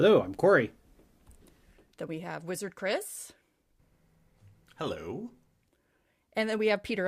Hello, I'm Corey. Then we have Wizard Chris. Hello. And then we have Peter